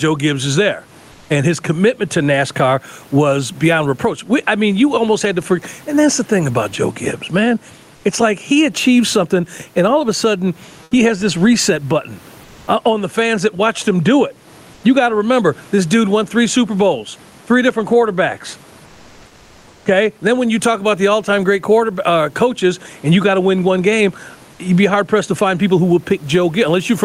Joe Gibbs is there and his commitment to NASCAR was beyond reproach. We, I mean, you almost had to And that's the thing about Joe Gibbs, man. It's like he achieved something, and all of a sudden, he has this reset button uh, on the fans that watched him do it. You got to remember, this dude won three Super Bowls, three different quarterbacks. Okay. And then when you talk about the all-time great quarter uh, coaches, and you got to win one game, you'd be hard pressed to find people who will pick Joe Gibbs, unless you're